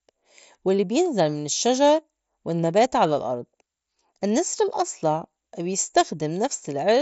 والّي بينزل من الشّجر والنّبات على الأرض. النّسر الأصلع بيستخدم نفس العش